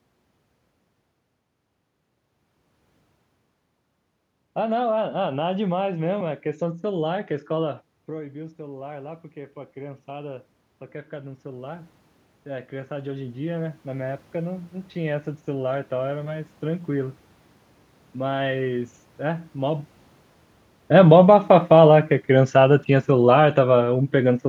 Ah, não, ah, ah, nada demais mesmo. É questão do celular, que a escola proibiu o celular lá, porque pô, a criançada só quer ficar no celular. É, a criançada de hoje em dia, né? Na minha época não, não tinha essa de celular e tal, era mais tranquilo. Mas, é, mó, é, mó bafafá lá, que a criançada tinha celular, tava um pegando o